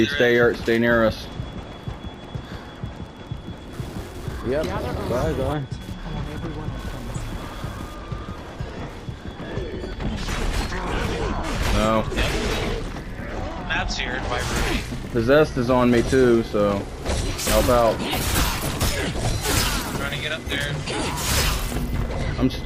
stay here. stay near us. Yep. Bye, bye. No. Matt's here by Ruby. Possessed is on me too, so help out. trying to get up there. I'm